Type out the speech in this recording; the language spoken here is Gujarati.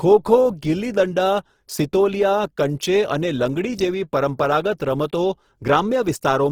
ખો ખો, ગિલ્લી દંડા, સિતોલિયા, કંચે અને લંગડી જેવી પરંપરાગત રમતો ગ્રામ્ય વિસ્તારોમાં